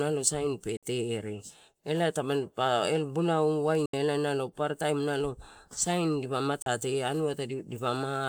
nalo sain pe tere, elae tampa bolai waina paparataim sain dipa matate ea anua dipa